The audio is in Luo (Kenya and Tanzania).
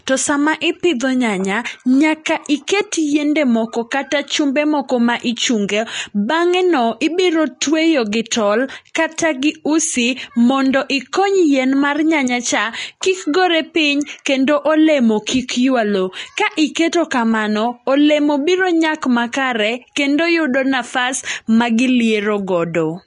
To sama ipidho nyanya, nyaka iket yiende moko kata chumbe moko ma ichunge. Bang'e no ibiro tweyo gi tol, kata gi usi, mondo ikony yien mar nyanya cha kik gore piny kendo olemo kik ywa lo. Ka iketo kamano, olemo biro nyak makare, kendo yudo nafas ma giliero godo.